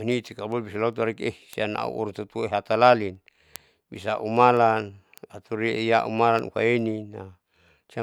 hiiti kaloboleh bisalota aureki eh siam au orang tua tua ihakalalin, bisa aumalan ihature umalan uhaenin siam